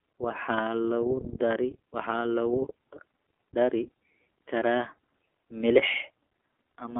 waxaa lagu dari karaa milix ama